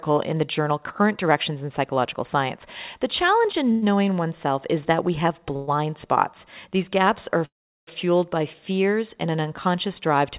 in the journal Current Directions in Psychological Science. The challenge in knowing oneself is that we have blind spots. These gaps are fueled by fears and an unconscious drive to